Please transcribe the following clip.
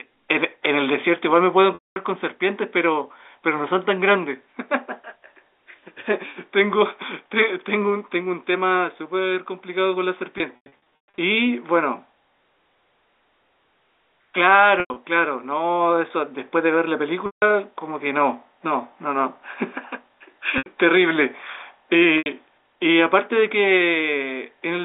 en, en el desierto igual me puedo encontrar con serpientes, pero, pero no son tan grandes. Tengo, te- tengo un, tengo un tema súper complicado con la serpiente. Y bueno, claro, claro, no, eso después de ver la película, como que no, no, no, no, terrible. Y, y aparte de que en el